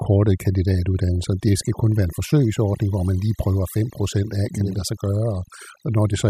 forkortede kandidatuddannelser. Det skal kun være en forsøgsordning, hvor man lige prøver 5% af, kan det mm. lade sig gøre, og, når det så